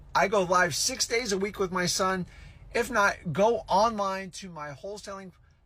I go live six days a week with my son. If not, go online to my wholesaling